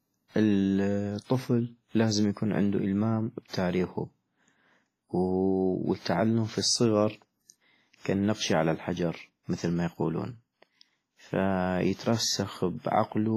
الطفل لازم يكون عندو المام بتاريخو ، والتعلم في الصغر كالنقش على الحجر مثل مايقولون - فيترسخ بعقلو